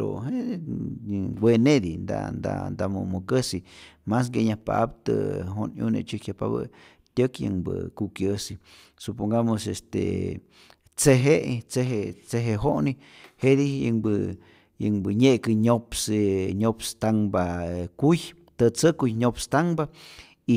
pero jet weneti, nta nta mumu käsi mas nkenyajpaptä jo'nyune tzyäjkyajpapä' tyäk yänhpä kukyäsi, supongamos este tzeje'i tzeje tzeje jo'ni, jetij yänhpä yänhpä nye'kä nyops nyopstanhpä kuy, tätzäkuy nyopstanhpä y